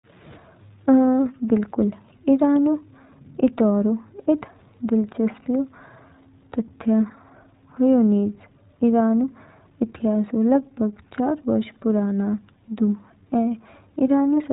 अ, बिल्कुल। ईरानऊ इतौर इद दिलचुस्प तथ्य ह्यू निज। ईरानऊ इतिहास लगभग चार हजार वर्ष पुराना दू, ऐ जवा कई प्राचीन सभ्यताओंऊ विकास हाचिद। ईरानऊ